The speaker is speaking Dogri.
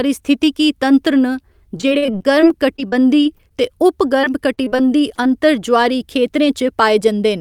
पारिस्थितिकी तंत्र न जेह्‌‌ड़े गर्म कटिबंधी ते उप गर्म कटिबंधी अंतर ज्वारी खेतरें च पाए जंदे